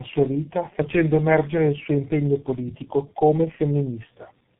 sua vita facendo emergere il suo impegno politico come femminista.